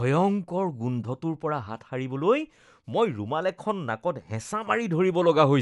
ভয়ংকৰ গোন্ধটোৰ পৰা হাত সাৰিবলৈ মই ৰুমাল এখন নাকত হেঁচা মাৰি ধৰিব লগা